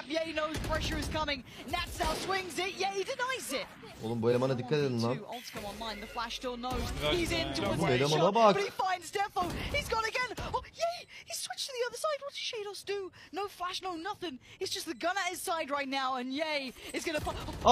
yay knows pressure is coming. Nats now swings it. yay denies it. Oğlum bu elemana dikkat edin lan. The flash still knows. He's in towards the shot, but he finds d3ffo. He's gone again. Oh, yay, he switched to the other side. What does Sheydos do? No flash, no nothing. It's just the gun at his side right now, and yay is going to... Oh,